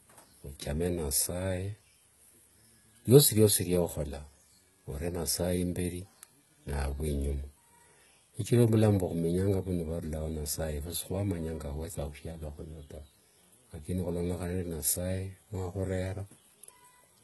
ochame nasaye, liosi liosi liokhola ore nasaye imberi navwe inyuma. Shichira vulamu vwa khumenyanga vunon ni vwa nasaye, efwe shikhuamanya nga khwetha khusialo khuno ta. Lakini khulondekhana nende nasaye niwakhurera,